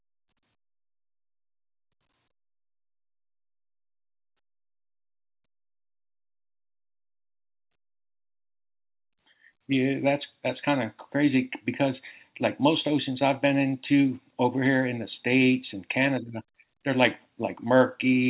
Yeah, that's that's kind of crazy because like most oceans I've been into over here in the States and Canada, they're like like murky